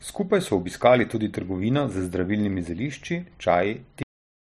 Skupaj so obiskali tudi trgovino z zdravilnimi zelišči, čaji, tinkturami...